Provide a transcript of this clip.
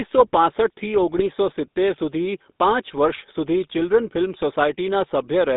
ઓગણીસસો પાંસઠથી ઓગણીસો સિત્તેર સુધી પાંચ વર્ષ સુધી ચિલ્ડ્રન ફિલ્મ સોસાયટીના સભ્ય